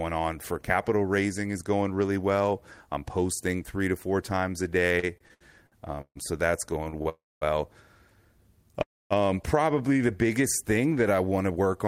on for capital raising is going really well. I'm posting three to four times a day, um, so that's going well. Um, probably the biggest thing that I want to work